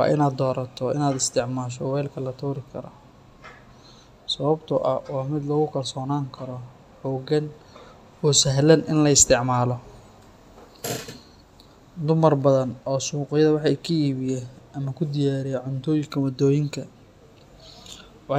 in aad doorato in aad isticmaasho welka laturi Karo, sababtoo ah waa mid lagu kalsoonaan karo, xooggan, oo sahlan in la isticmaalo. Dumar badan oo suuqyada wax ka iibiya ama ku diyaariya cuntooyinka waddooyinka waxay